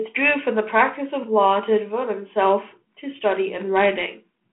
withdrew from the practice of law to devote himself to study and writing.